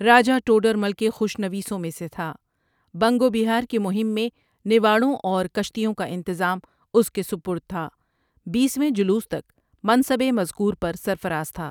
راجا ٹوڈرمل کے خوش نویس میں سے تھا بنگ و بہار کی مہم میں نواڑوں اور کشتیوں کا انتظام اس کے سپرد تھا بیس ویں جلوس تک منصب مذکور پر سرفراز تھا۔